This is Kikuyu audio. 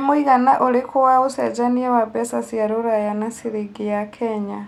mũigana ũrikũ wa ũcenjanĩa wa mbeca cia rũraya na ciringi ya Kenya